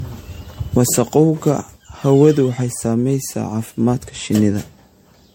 Wasakhowga hawadu waxay saamaysaa caafimaadka shinnida.